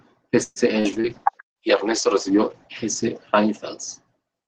Hesse-Eschwege y Ernesto recibió Hesse-Rheinfels.